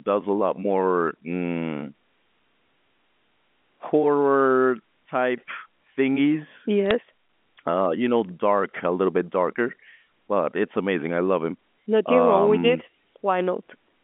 does a lot more mm, horror type thingies. Yes. Uh, you know, dark, a little bit darker, but it's amazing. I love him. Nothing um, wrong with um, it. Why not?